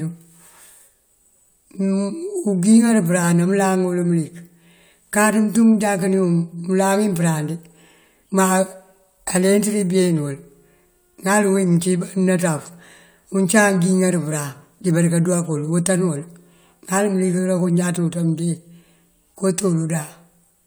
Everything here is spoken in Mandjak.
ungíiŋar përáan amëlaŋul mëlik, káaţ mëntum mënjáakëniw mëláaŋin pëëráan de má lenţ dí been uwul. Ŋal wí mëncí nanţaf uncáam ngíiŋar përáan limpari kandúuwa kul uwëtan wël ŋal mëlik karo náaţ bëţ ongíiŋ këwëtël uwul undáan.